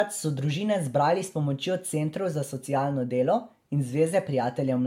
so družine zbrali s pomočjo centrov za socialno delo in Zveze prijateljev